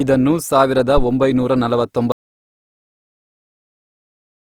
ಇದನ್ನು ಸಾವಿರದ ಒಂಬೈನೂರ ನಲವತ್ತೊಂಬತ್ತರಲ್ಲಿ